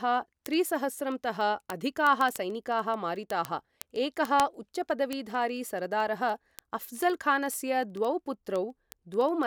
त्रिसहस्रं तः अधिकाः सैनिकाः मारिताः, एकः उच्चपदवीधारी सरदारः, अऴ्जल् खानस्य द्वौ पुत्रौ, द्वौ